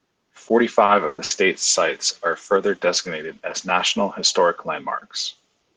Forty-five of the state's sites are further designated as National Historic Landmarks.